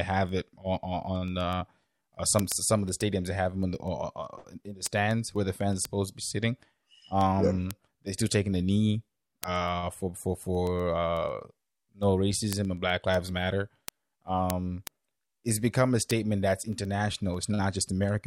have it on, on uh, some some of the stadiums. They have them in the, in the stands where the fans are supposed to be sitting. Um, yeah. They're still taking the knee uh, for for for uh, no racism and Black Lives Matter. Um, it's become a statement that's international. It's not just American